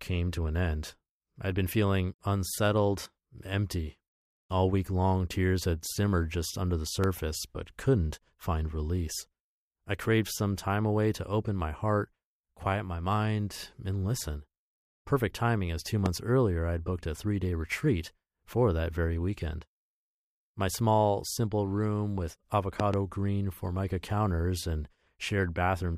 came to an end. I'd been feeling unsettled, empty. All week long, tears had simmered just under the surface, but couldn't find release. I craved some time away to open my heart quiet my mind, and listen. Perfect timing as two months earlier I'd booked a three day retreat for that very weekend. My small, simple room with avocado green formica counters and shared bathroom